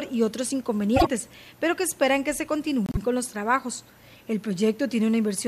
y otros inconvenientes, pero que esperan que se continúen con los trabajos. El proyecto tiene una inversión